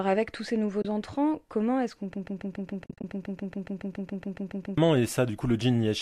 avec tous ces nouveaux entrants, comment est-ce qu'on peut Globalement, et ça du coup le jean n'y